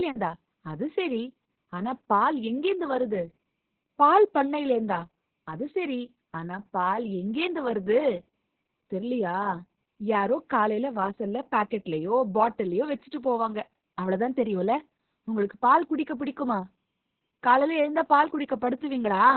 கடையிலேந்தா அது சரி ஆனா பால் எங்கேருந்து வருது பால் பண்ணையிலேந்தா அது சரி ஆனா பால் எங்கேந்து வருது தெரியலையா யாரோ காலையில வாசல்ல பாக்கெட்லேயோ பாட்டில்லையோ வச்சுட்டு போவாங்க அவ்வளோதான் தெரியும்ல உங்களுக்கு பால் குடிக்க பிடிக்குமா காலையில எழுந்தா பால் குடிக்க படுத்துவீங்களா